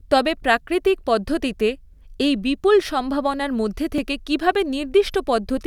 তবে প্রাকৃতিক পদ্ধতিতে এই বিপুল সম্ভাবনার মধ্যে থেকে কীভাবে নির্দিষ্ট পদ্ধতি